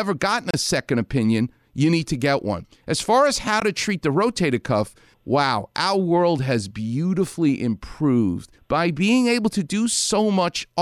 never gotten a second opinion, you need to get one. As far as how to treat the rotator cuff, wow, our world has beautifully improved by being able to do so much